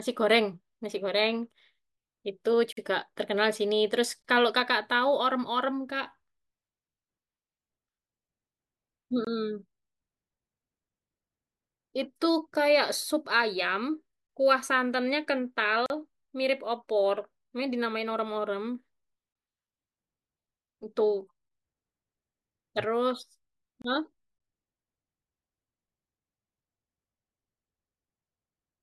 Nasi goreng. Nasi goreng. Itu juga terkenal sini. Terus kalau kakak tahu orem-orem kak, Mm-mm. itu kayak sup ayam, kuah santannya kental, mirip opor. Ini dinamain orem-orem. Itu terus, Hah?